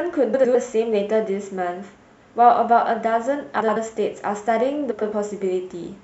could do the same later this month while about a dozen other states are studying the possibility